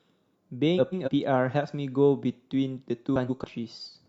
being a P R helps me go between the two countries